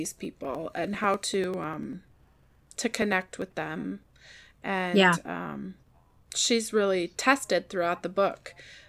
these people and how to um to connect with them. And yeah. um she's really tested throughout the book.